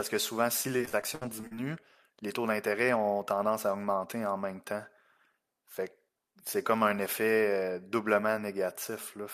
parce que souvent, si les actions diminuent, les taux d'intérêt ont tendance à augmenter en même temps. Fait que c'est comme un effet euh, doublement négatif, là.